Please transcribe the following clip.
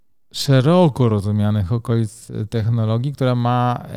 szeroko rozumianych okolic technologii, która ma